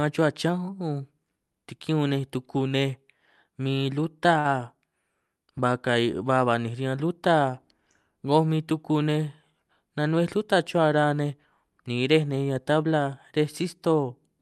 mân chuhuâ chiñán ûnj tiki’ñun nej tukû nej min lûta ba kà’ì ba ba’ninj riñan lûta ‘ngoj min tuku nej nanuej lûta chuhuâ ra’a nej nī re’ej nej riñan tabla re’êj sí stoo